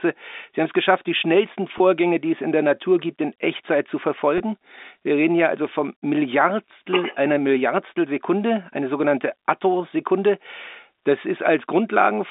Sie haben es geschafft, die schnellsten Vorgänge, die es in der Natur gibt, in Echtzeit zu verfolgen. Wir reden ja also vom Milliardstel einer Milliardstelsekunde, eine sogenannte Attosekunde. Das ist als Grundlagenforschung